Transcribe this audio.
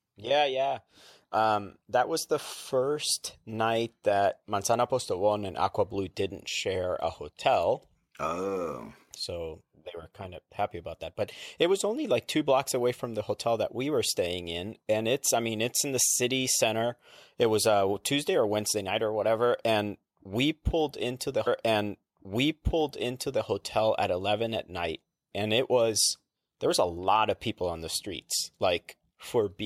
Yeah, yeah. Um, that was the first night that Manzana Postobon and Aqua Blue didn't share a hotel. Oh. So they were kind of happy about that. But it was only like two blocks away from the hotel that we were staying in. And it's, I mean, it's in the city center. It was uh, Tuesday or Wednesday night or whatever. And we pulled into the hotel at 11 at night. And it was, there was a lot of people on the streets. Like for